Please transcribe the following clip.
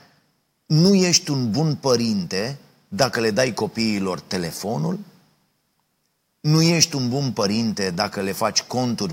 nu ești un bun părinte dacă le dai copiilor telefonul, nu ești un bun părinte dacă le faci conturi